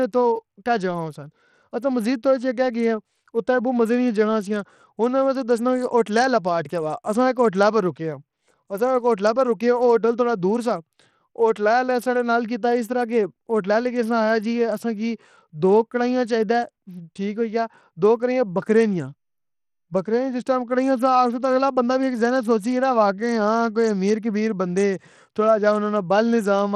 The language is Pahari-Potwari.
آں تے کے جگہ ہوسیں، اسساں مزید تھوڑا آگے تک گے آں۔ اتتا بوؤں مزے نی جگہ سیاں۔ ہن میں تساں کی دسناں آ کے ہوٹل آلا پارٹ کے ہووا۔ اسساں ہیک ہوٹل اپر روکیاں۔ اسساں ہیک ہوٹل اپر روکیاں تے او ہوٹل تھوڑا دورسا، ہوٹل آلے ساڑے نال کیتا اس طرح کے، ہوٹل آلے آخیا اسساں کے اسساں کی دو کڑاہیاں چائے دے۔ ٹھیک ہوئیا، دو کڑھیاں بکرے نیا، بکرے نیا جس ٹیم کڑاہیاں تساں آخسو تے بندہ وی زہن اچ سو چسی کے ہاں، کوئی امیر کمیر بندے ہیں، تھوڑا جیا اننا نا بل نظام